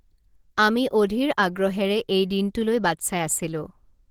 আমি অধীৰ আগ্ৰহেৰে এই দিনটোলৈ বাট চাই আছিলোঁ